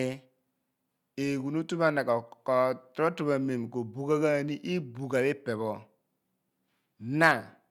eghu no tu pho ana ko to robo amam ko buaha ghan ni ibugha ho ipe pho ne